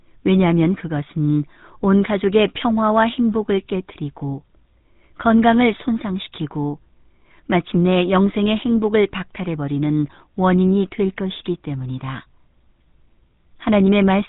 왜냐하면 그것은 온 가족의 평화와 행복을 깨뜨리고 건강을 손상시키고 마침내 영생의 행복을 박탈해버리는 원인이 될 것이기 때문이다. 하나님의 말씀이